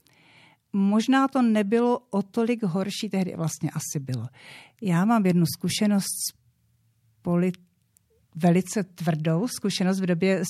možná to nebylo o tolik horší, tehdy vlastně asi bylo. Já mám jednu zkušenost s politikou, velice tvrdou zkušenost v době s